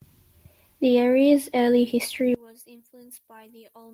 The area's early history was influenced by the